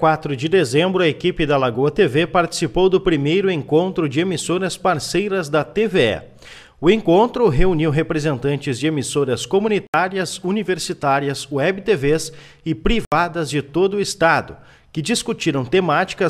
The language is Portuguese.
4 de dezembro, a equipe da Lagoa TV participou do primeiro encontro de emissoras parceiras da TVE. O encontro reuniu representantes de emissoras comunitárias, universitárias, web TVs e privadas de todo o estado, que discutiram temáticas